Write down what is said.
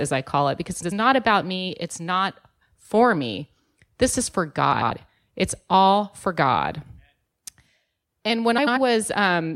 as I call it, because it's not about me. It's not for me. This is for God. It's all for God. And when I was um,